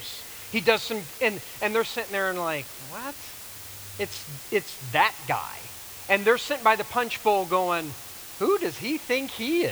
He does some, and, and they're sitting there and like, what? It's, it's that guy. And they're sitting by the punch bowl going, who does he think he